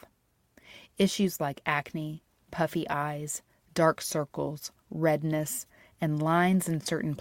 Issues like acne, puffy eyes, dark circles, redness, and lines in certain